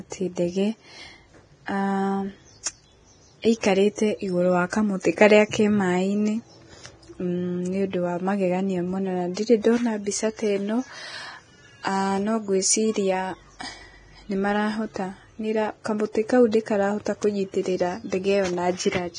atī ndege īikarīte igūrū wa kamūtī karīa ke maaī-inī, nīundū wa magegania mūno na ndirī ndona mbica ta īno no ngūīciria nīmarahota, kamūtī kau nīkarahota kūnyitīrīra ndege īyo na njīra